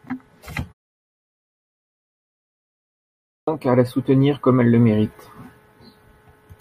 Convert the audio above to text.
donc à la soutenir comme elle le mérite.